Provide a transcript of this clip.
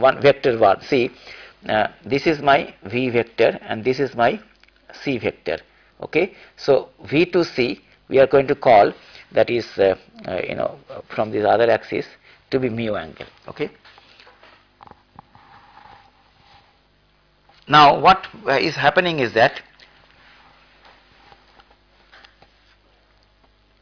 one vector one, see uh, this is my v vector and this is my c vector okay so v to c we are going to call that is uh, uh, you know from this other axis to be mu angle okay now what uh, is happening is that